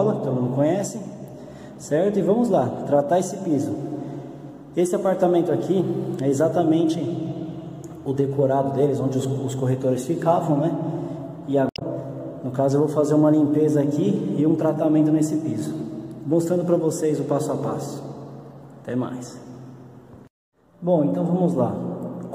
todo mundo conhece, certo? E vamos lá, tratar esse piso. Esse apartamento aqui é exatamente o decorado deles, onde os, os corretores ficavam, né? E no caso, eu vou fazer uma limpeza aqui e um tratamento nesse piso, mostrando para vocês o passo a passo. Até mais. Bom, então vamos lá.